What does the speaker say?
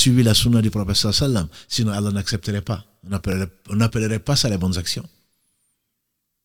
suivi la sunna du prophète sallam. Sinon, Allah n'accepterait pas. On n'appellerait pas ça les bonnes actions.